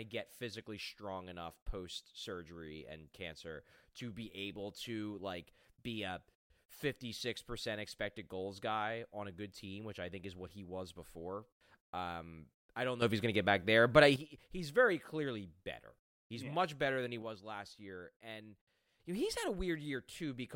to get physically strong enough post surgery and cancer to be able to like be a 56% expected goals guy on a good team, which I think is what he was before. Um, I don't know if he's going to get back there, but I, he, he's very clearly better. He's yeah. much better than he was last year. And you know, he's had a weird year too because